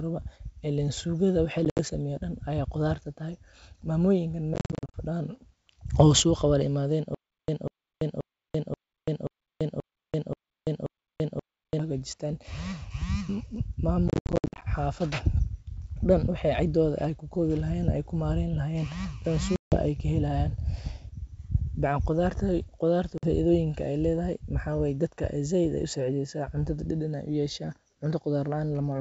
karo, ilen sugaada waxa laga sameyo dan aya qudharta tahay, mamoyinkan mesh wala fadan dan oo suuqa walagalen hagajistan, mamulkodhi xafadotha dan wexee ku kowi lahayen ee ku mareyni lahayen ayey suqaa kahelayiin, bac qudharta faidoyiinka ee ledahay waxaa waye dadka ayey said u sacideysaa, cuntaada dadan ayey u yesha, cunta qudhaar laan lama